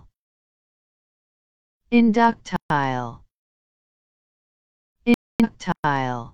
Inductile. Inductile.